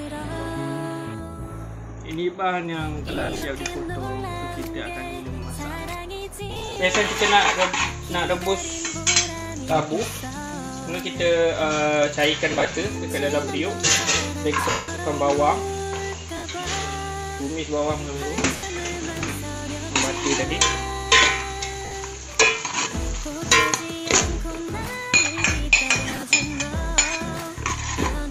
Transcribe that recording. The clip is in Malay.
ini bahan yang telah siap dipotong untuk kita akan minum masak. Biasa kita nak nak rebus tahu, Kemudian kita uh, cairkan butter dekat dalam periuk. Dan kita masukkan bawang. Tumis bawang dulu. Butter tadi.